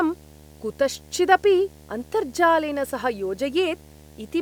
कुतश्चिदपि अन्तर्जालेन सह योजयेत् इति